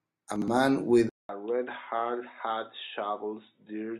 A man with a red hard hat shovels dirt